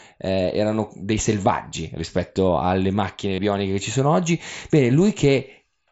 eh, erano dei selvaggi rispetto alle macchine bioniche che ci sono oggi. Bene, lui che